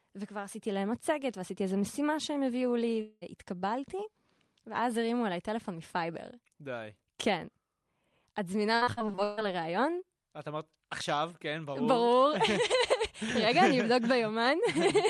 וכבר עשיתי להם מצגת, ועשיתי איזו משימה שהם הביאו לי, והתקבלתי, ואז הרימו אליי טלפון מפייבר. די. כן. את זמינה מחר בבוקר לראיון? את אמרת, עכשיו, כן, ברור. ברור. רגע, אני אבדוק ביומן.